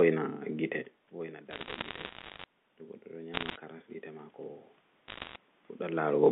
voina githe, voina darda githe. Dubodiru nya ma karast githe ma ko futda laro ko